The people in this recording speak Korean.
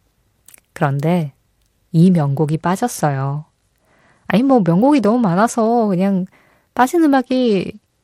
그런데 이 명곡이 빠졌어요. 아니 뭐 명곡이 너무 많아서 그냥 빠진 음악이